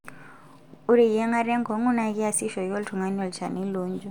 Ore eyiangata enkongu naa keasi eishooki oltung'ani olchani loonjio.